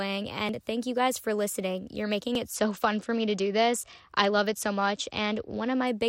going, and thank you guys for listening. You're making it so fun for me to do this. I love it so much, and one of my